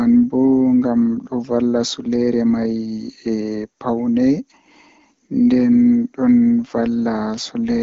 don balwi ni haa nder fandu